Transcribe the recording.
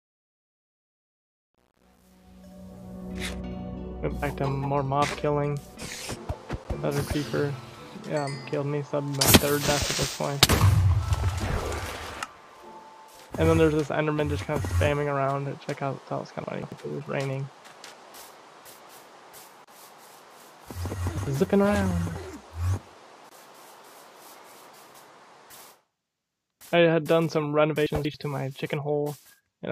Back to more mob killing. Another creeper. Yeah, killed me, so I'm my third death at this point. And then there's this Enderman just kind of spamming around. Check out that was kind of funny because it was raining. Zipping around. I had done some renovations to my chicken hole, and